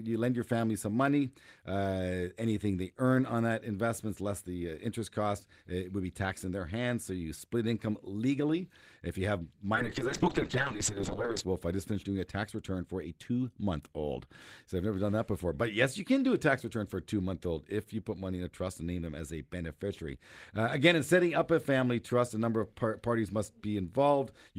you lend your family some money, uh, anything they earn on that investment less the uh, interest cost, uh, it would be taxed in their hands. So you split income legally. If you have minor kids, I spoke to an accountant. He said it was hilarious. Wolf, I just finished doing a tax return for a two month old. So I've never done that before. But yes, you can do a tax return for a two month old if you put money in a trust and name them as a beneficiary. Uh, again, in setting up a family trust, a number of par- parties must be involved. You